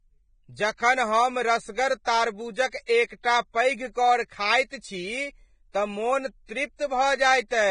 जखन हम रसगर तारबूजक एकटा पैघ कौर खाइत छी तँ मोन तृप्त भऽ जाइत